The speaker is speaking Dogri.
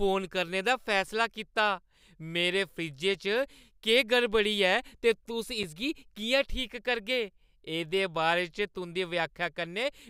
फोन करने दा फैसला कीता। मेरे फ्रिज्जै च केह् गड़बड़ी ऐ ते तुस इसगी किʼयां ठीक करगे, एह्दे बारे च तुंʼदी व्याख्या कन्नै